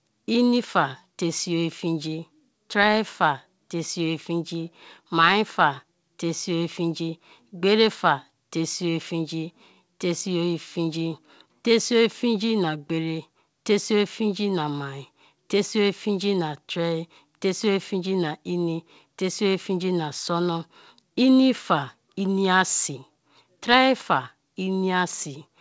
inifa tesi oye fingi, tre fa tesi oye fingi, mai fa tesi oye fingi, gberi fa tesi oye, fingi, tesi oye fingi. Tesi oye fingi na gberi-e, tesi oye fingi na mai, te oye fingi na tre, tesi oye fingi na ini, tesi oye fingi na sono, inifa, iniasi tre fa iniasi,